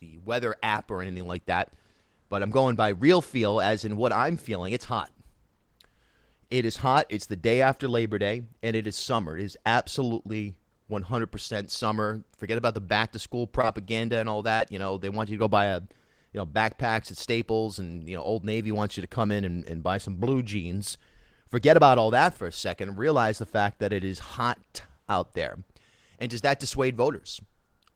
the weather app or anything like that. But I'm going by real feel, as in what I'm feeling. It's hot. It is hot. It's the day after Labor Day, and it is summer. It is absolutely 100% summer. Forget about the back to school propaganda and all that. You know, they want you to go buy a, you know, backpacks at Staples, and you know, Old Navy wants you to come in and, and buy some blue jeans. Forget about all that for a second. Realize the fact that it is hot out there, and does that dissuade voters,